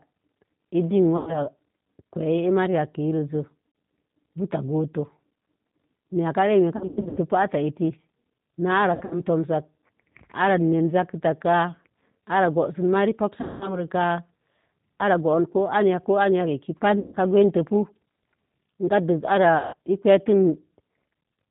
iding gəye emari hankə rəse rez. Buta gotoo. Ina kə re ekə gwete də ata etə. Na ara kam tosatə. Ara nən zakətə kə'a. ara go̱o̱sun mar popsa ka, ara go̱o̱n ko anya ko anya ekə. Patə kə gontə kə. i kə gətə